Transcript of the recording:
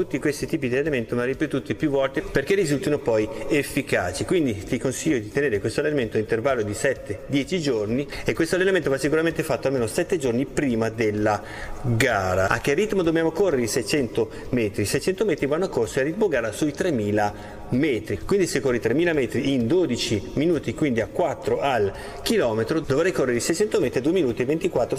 Tutti questi tipi di allenamento ma ripetuti più volte perché risultano poi efficaci. Quindi ti consiglio di tenere questo allenamento a intervallo di 7-10 giorni giorni e questo allenamento va sicuramente fatto almeno 7 giorni prima della gara. A che ritmo dobbiamo correre i 600 metri? I 600 metri vanno corsi a ritmo gara sui 3000 metri, quindi se corri 3000 metri in 12 minuti, quindi a 4 al chilometro, dovrei correre i 600 metri a 2 minuti e 24